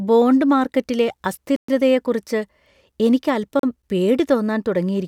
Bond മാർക്കറ്റിലെ അസ്ഥിരതയെക്കുറിച്ച് എനിക്ക് അൽപ്പംപേടി തോന്നാൻ തുടങ്ങിയിരിക്കുന്നു.